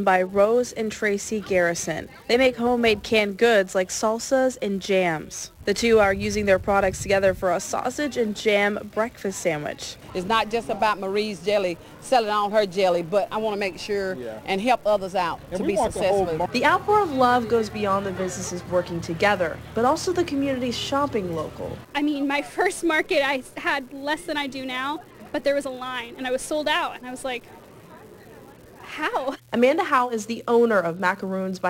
by Rose and Tracy Garrison. They make homemade canned goods like salsas and jams. The two are using their products together for a sausage and jam breakfast sandwich. It's not just about Marie's jelly, selling all her jelly, but I want to make sure yeah. and help others out and to be successful. The, the outpour of love goes beyond the businesses working together, but also the community shopping local. I mean, my first market, I had less than I do now, but there was a line and I was sold out and I was like, how? Amanda Howe is the owner of Macaroons by